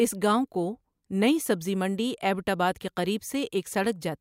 اس گاؤں کو نئی سبزی منڈی ایبٹ آباد کے قریب سے ایک سڑک جاتی